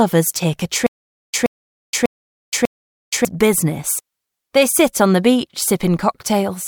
lovers take a trip, business. They sit on the beach sipping cocktails.